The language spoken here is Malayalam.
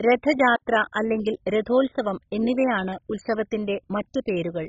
രഥജാത്ര അല്ലെങ്കിൽ രഥോത്സവം എന്നിവയാണ് ഉത്സവത്തിന്റെ മറ്റ് പേരുകൾ.